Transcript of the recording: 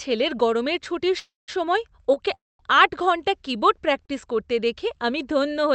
ছেলের গরমের ছুটির সময় ওকে আট ঘণ্টা কীবোর্ড প্র্যাকটিস করতে দেখে আমি ধন্য